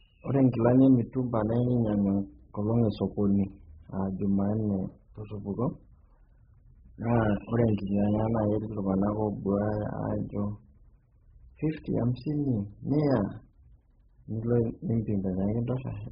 Ore nkilani e mitumba naye kinyang'u enkolong' e sokoni a jumanne to supuko naa ore enkinyang'a eti iltung'anak obuaya aajo fifty, hamsini, mia nilo nimpim anake kintosha